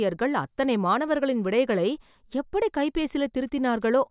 ஆசிரியர்கள் அத்தனை மாணவர்களின் விடைகளை, எப்படி கைபேசில திருத்தினார்களோ...